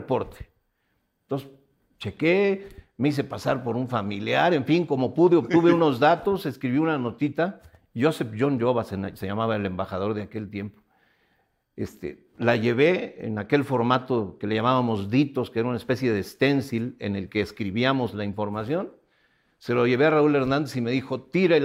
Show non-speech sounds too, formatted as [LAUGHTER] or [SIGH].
reporte. Entonces, chequé, me hice pasar por un familiar, en fin, como pude, obtuve [LAUGHS] unos datos, escribí una notita. Joseph John Jovas se, llamaba el embajador de aquel tiempo. Este, la llevé en aquel formato que le llamábamos ditos, que era una especie de stencil en el que escribíamos la información. Se lo llevé a Raúl Hernández y me dijo, tírela.